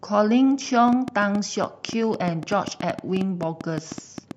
Colin Cheong Tan Siak Kew and George Edwin Bogaars